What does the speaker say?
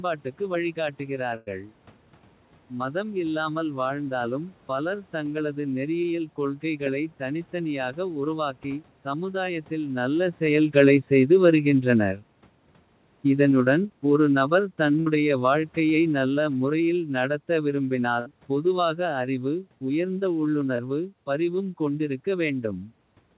மேம்பாட்டுக்கு. வழிகாட்டுகிறார்கள் மதம் இல்லாமல் வாழ்ந்தாலும். பலர் தங்களது நெறியியல் கொள்கைகளை தனித்தனியாக உருவாக்கி. சமுதாயத்தில் நல்ல செயல்களை செய்து வருகின்றனர் இதனுடன். ஒரு நபர் தன்னுடைய வாழ்க்கையை நல்ல முறையில். நடத்த விரும்பினால் பொதுவாக அறிவு உயர்ந்த உள்ளுணர்வு. பரிவும் கொண்டிருக்க வேண்டும்.